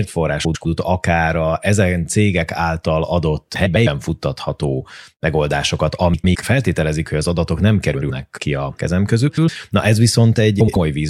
forráskódot, akár a ezen cégek által adott helyben futtatható megoldásokat, amik feltételezik, hogy az adatok nem kerülnek ki a kezem közül. Na ez viszont egy komoly